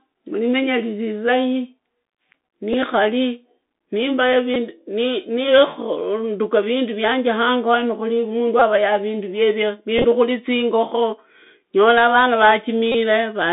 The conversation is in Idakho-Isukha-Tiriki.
mlimenga lirai nikhali nivaga, nindukha vindu vyanye hango hanju hana kuri mundu avaya vindu vyevye kuri zingokoo, nyola vana vajimiree